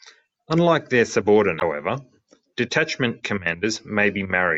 Unlike their subordinates, however, Detachment Commanders may be married.